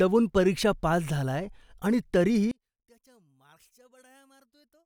गंडवून परीक्षा पास झालाय आणि तरीही त्याच्या मार्क्सच्या बढाया मारतोय तो.